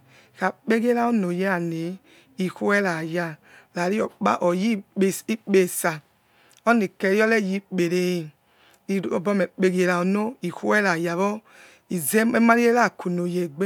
ikhakpegie ra uno yane ikueraya rari okpa oyi kpe ikpe esa onikeri oreyikpe ere irobome kpegie iraumo ikuera yawo ize emanirera kunoyegbe